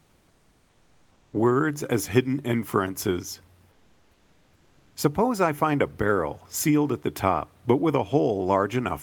Words as Hidden Inferences. Suppose I find a barrel, sealed at the top, but with a hole large enough